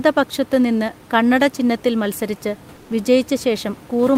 പക്ഷത്ത് നിന്ന് കണ്ണട ചിഹ്നത്തിൽ മൽസരിച്ച് വിജയിച്ച ശേഷം